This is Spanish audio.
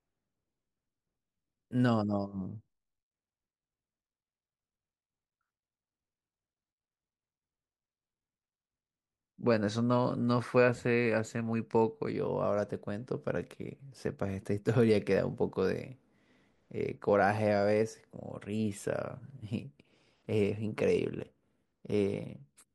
No, no, no. Bueno, eso no, no fue hace, hace muy poco. Yo ahora te cuento para que sepas esta historia que da un poco de eh, coraje a veces, como risa. y, eh, Es increíble. Eh,